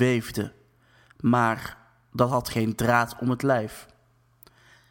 weefden. Maar dat had geen draad om het lijf.